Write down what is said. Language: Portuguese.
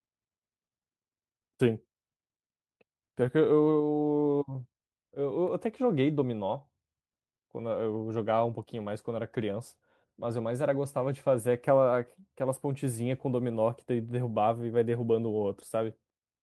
Sim. Pior que eu, eu, eu- eu até que joguei dominó, quando eu jogava um pouquinho mais quando era criança, mas eu mais era gostava de fazer aquela, aquelas pontezinhas com dominó que daí derrubava e vai derrubando o outro, sabe?